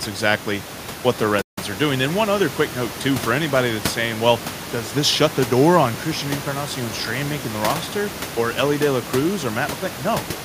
exactly what the Reds are doing. And one other quick note, too, for anybody that's saying, well, does this shut the door on Christian Encarnacion-Strand making the roster or Elly De La Cruz or Matt McLain? No,